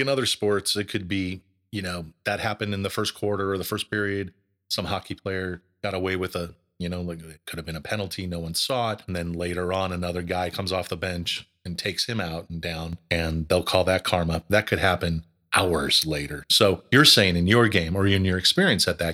in other sports, it could be, you know, that happened in the first quarter or the first period. Some hockey player got away with a, you know, like it could have been a penalty. No one saw it. And then later on, another guy comes off the bench and takes him out and down, and they'll call that karma. That could happen hours later. So you're saying in your game or in your experience at that